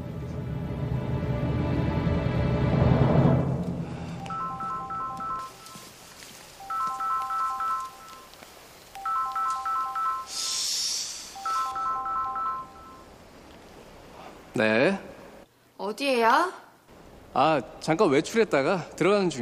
네. 어디에요? 아, 잠깐 외출했다가 들어가는